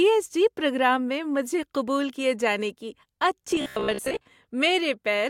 H D programme میں مجھے قبول کیے جانے کی اچھی خبر سے میرے پیر